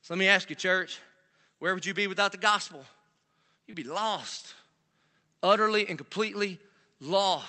So let me ask you, church, where would you be without the gospel? You'd be lost, utterly and completely lost.